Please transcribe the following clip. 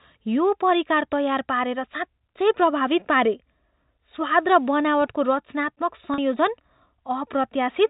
यो परिकार तयार पारेर साँच्चै प्रभावित पारे, स्वाद र बनावटको रचनात्मक संयोजन अप्रत्याशित